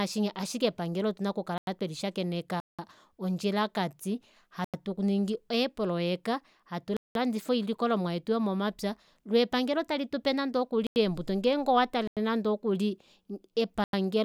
naashinya ashike epangelo otuna oku kala twelishakeneka ondjlakati hatuningi eeprojeka hatu landifa oilikolomwa yomomapya loo epangelo talitupe nande eembuto ngeenge owatale nande okuli epangelo